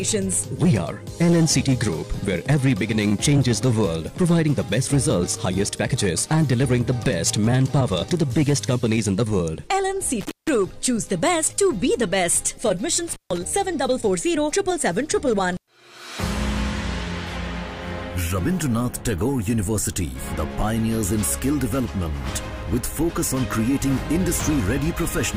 inspirations. We are LNCT Group, where every beginning changes the world. Providing the best results, highest packages and delivering the best manpower to the biggest companies in the world. LNCT Group. Choose the best to be the best. For admissions call seven double four zero triple seven triple one. Rabindranath Tagore University, the pioneers in skill development with focus on creating industry-ready professionals.